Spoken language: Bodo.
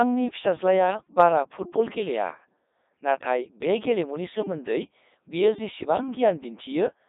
आंनि फिसाज्लाया बारा फुटबल गेलेया, नाथाय बे गेलेमुनि सोमोन्दै बियो जिसिबां गियान दिन्थियो,